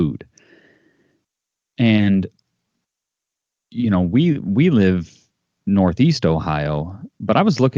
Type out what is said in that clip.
food and you know we we live northeast ohio but i was looking